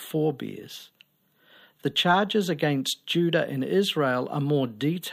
forebears. The charges against Judah and Israel are more detailed